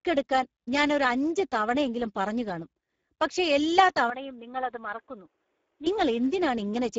എടുക്കാൻ ഞാൻ ഒരു അഞ്ച് തവണയെങ്കിലും പറഞ്ഞു കാണും, പക്ഷേ എല്ലാ തവണയും നിങ്ങൾ അത് മറക്കുന്നു, നിങ്ങൾ എന്തിനാണ് ഇങ്ങനെ